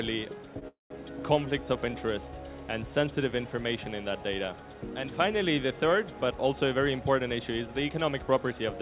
conflicts of interest and sensitive information in that data. And finally, the third, but also a very important issue, is the economic property of the